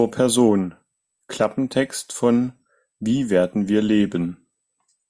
Person: Klappentext von "Wie werden wir leben?